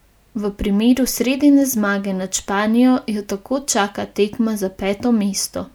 V primeru sredine zmage nad Španijo jo tako čaka tekma za peto mesto.